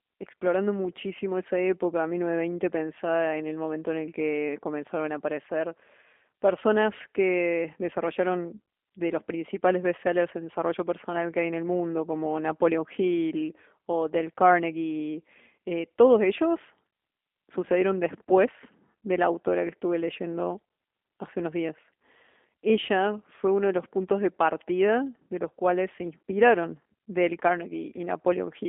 explorando muchísimo esa época, 1920, pensada en el momento en el que comenzaron a aparecer personas que desarrollaron de los principales bestsellers en desarrollo personal que hay en el mundo, como Napoleon Hill o Del Carnegie, eh, todos ellos sucedieron después de la autora que estuve leyendo hace unos días. Ella fue uno de los puntos de partida de los cuales se inspiraron Del Carnegie y Napoleon